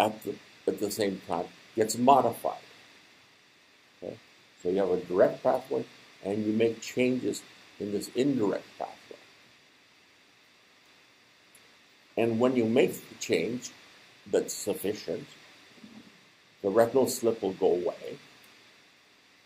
at the at the same time gets modified. Okay? So you have a direct pathway and you make changes in this indirect pathway. And when you make the change, but sufficient. The retinal slip will go away.